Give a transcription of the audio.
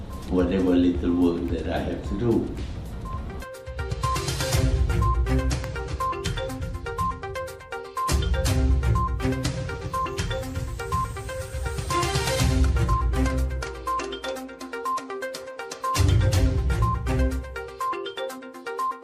whatever little work that I have to do.